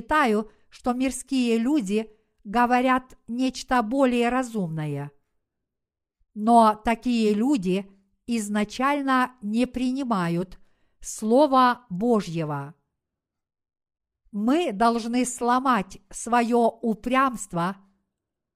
считаю, что мирские люди говорят нечто более разумное. Но такие люди изначально не принимают Слова Божьего. Мы должны сломать свое упрямство,